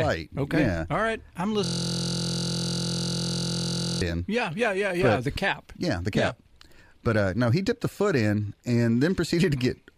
you light. Okay. Yeah. All right. I'm listening. in. Yeah, yeah, yeah, yeah. the cap. Yeah, the cap. Yeah. But uh, no, he dipped the foot in and then proceeded to get